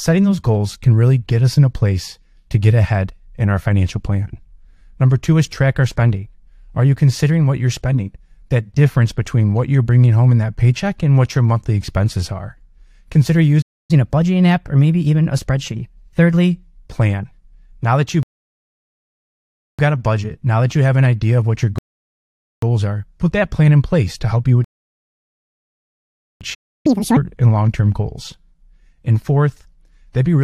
Setting those goals can really get us in a place to get ahead in our financial plan. Number two is track our spending. Are you considering what you're spending? That difference between what you're bringing home in that paycheck and what your monthly expenses are. Consider using a budgeting app or maybe even a spreadsheet. Thirdly, plan. Now that you've got a budget, now that you have an idea of what your goals are, put that plan in place to help you achieve those short and long term goals. And fourth, they'd be